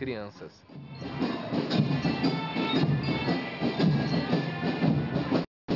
crianças.